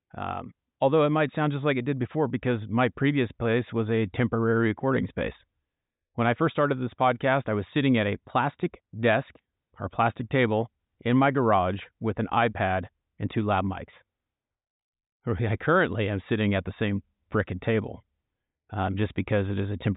Um, although it might sound just like it did before because my previous place was a temporary recording space. When I first started this podcast, I was sitting at a plastic desk or plastic table in my garage with an iPad and two lav mics. I currently am sitting at the same frickin' table um, just because it is a